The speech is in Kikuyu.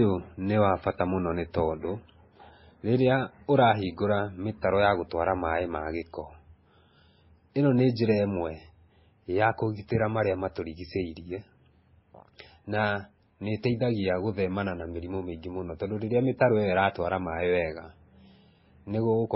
ũyũ nĩ wa bata mũno nĩ tondũ rĩrĩa ũrahingũra mĩtaro ya gũtwara maaĩ ma gĩko, ĩno nĩ njĩra ĩmwe ya kũgitĩra marĩa matũrigicĩirie. Na nĩ ĩteithagia gũthemana na mĩrimũ mĩingĩ mũno tondũ rĩrĩa mĩtaro ĩyo ĩratwara maaĩ wega, nĩ gũgũkorwo